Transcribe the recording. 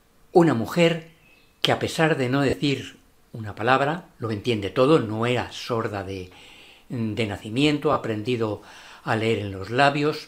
Una mujer que a pesar de no decir una palabra, lo entiende todo, no era sorda de, nacimiento, aprendido a leer en los labios